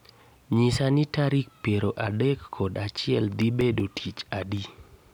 Nyisa ni tarik piero adek kod achiel dhi bedo tich adi